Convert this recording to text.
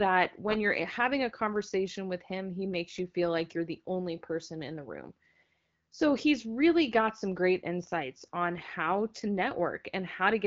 that when you're having a conversation with him, he makes you feel like you're the only person in the room. So he's really got some great insights on how to network and how to get